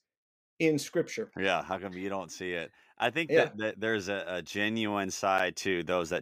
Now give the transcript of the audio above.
in scripture. Yeah, how come you don't see it? I think yeah. that, that, there's a, a, genuine side to those that